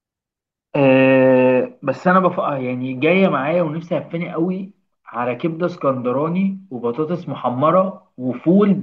أه بس انا بف... آه، يعني جايه معايا ونفسي هفاني قوي على كبده اسكندراني وبطاطس محمره وفول